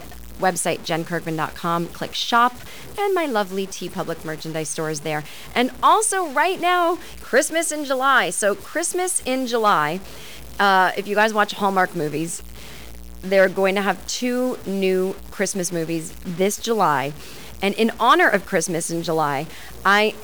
website, jenkirkman.com, click shop. And my lovely TeePublic merchandise store is there. And also, right now, Christmas in July. So, Christmas in July, uh, if you guys watch Hallmark movies, they're going to have two new Christmas movies this July. And in honor of Christmas in July, I